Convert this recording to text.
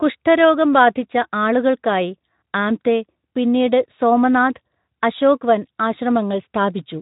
കുഷ്ഠരോഗം ബാധിച്ച ആളുകൾക്കായി ആംതെ പിന്നീട് സോമനാഥ്, അശോക് വന്‍ ആശ്രമങ്ങൾ സ്ഥാപിച്ചു.